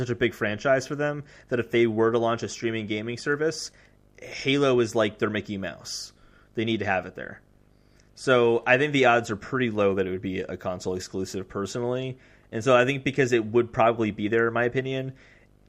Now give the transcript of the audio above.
such a big franchise for them that if they were to launch a streaming gaming service, Halo is like their Mickey Mouse. They need to have it there. So I think the odds are pretty low that it would be a console exclusive personally. And so I think because it would probably be there, in my opinion,